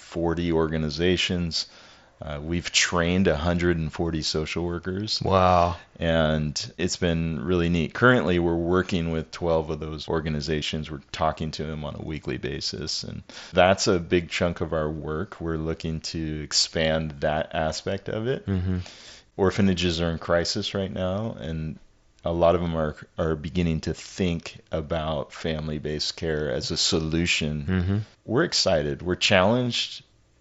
40 organizations. Uh, we've trained 140 social workers. Wow. And it's been really neat. Currently, we're working with 12 of those organizations. We're talking to them on a weekly basis. And that's a big chunk of our work. We're looking to expand that aspect of it. Mm-hmm orphanages are in crisis right now, and a lot of them are are beginning to think about family based care as a solution. Mm-hmm. We're excited. We're challenged.